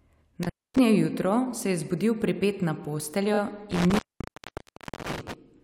jutro se je zbudil pripet na posteljo